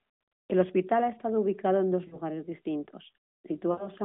El hospital ha estado ubicado en dos lugares distintos, situados